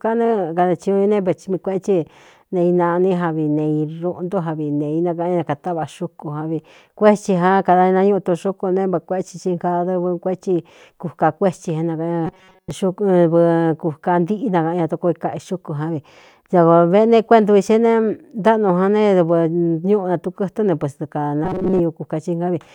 n kada chiuu ne ve mi kuétsi ne ina ní ja vi nei ruꞌuntó jan vi nēi nakaꞌan é ékātáꞌvā xúkū ján vi kuétsi jan kada ninañúꞌu itun xúku ne é ma kuétsi i ga dɨvɨ kuétsi kuka kuétsi é nvɨ kuka ntíꞌí nakaꞌan ña tuko ikaꞌi xúku ján vi da ko veꞌne kueꞌntu vi xé ne ntáꞌnu jan naédɨvɨ ñúꞌu natukɨtɨn ne pesdɨ kānaní ñukuka ci gán vi